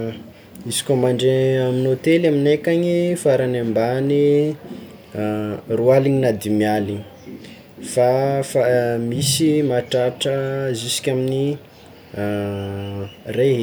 Izy koa mandry amin'ny hôtely aminay akagny farany ambany roa aligny na dimy aligny fa misy mahatratra jisk'amin'ny ray